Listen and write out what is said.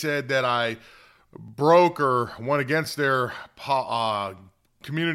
said that I broke or went against their uh, community